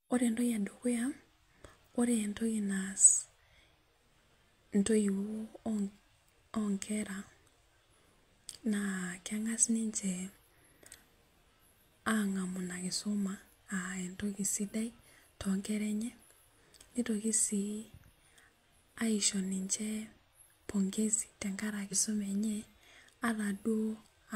Ore entoki edukuya ore entoki naas intoiwuo o onkera naa keng'as ninche ang'amu ina kisuma uh entoki sidai tonkera enye nitoki sii aisho ninche pongezi enkisuma enye ata duo